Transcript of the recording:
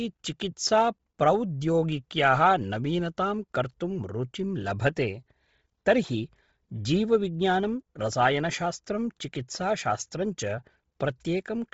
चिकित्साप्रौद्योगिक्याः नवीनतां कर्तुं रुचिं लभते तर्हि जीवविज्ञानं रसायनशास्त्रं चिकित्साशास्त्रञ्च प्रत्येकं